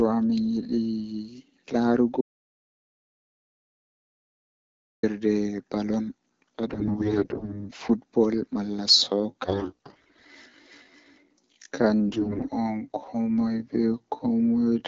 mi laarta bingel bingel pamarel wala bone ayarata wala kuugal ahuwata ko ndei kala ko ayidi fuu be wannete be nyamnama be yarnama be wurnama